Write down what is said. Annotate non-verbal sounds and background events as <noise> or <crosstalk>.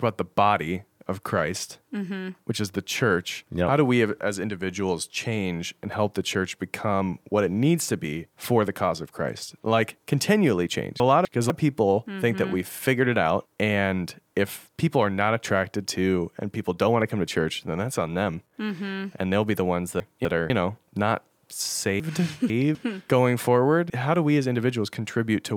about the body, of Christ, mm-hmm. which is the church. Yep. How do we as individuals change and help the church become what it needs to be for the cause of Christ? Like continually change, because a lot of people mm-hmm. think that mm-hmm. we've figured it out. And if people are not attracted to and people don't want to come to church, then that's on them. Mm-hmm. And they'll be the ones that are, you know, not saved <laughs> going forward? How do we as individuals contribute to